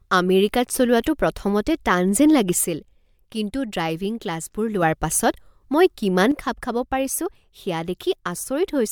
আমেৰিকাত চলোৱাটো প্ৰথমতে টান যেন লাগিছিল, কিন্তু ড্ৰাইভিং ক্লাছবোৰ লোৱাৰ পাছত মই কিমান খাপ খাব পাৰিছোঁ সেয়া দেখি আচৰিত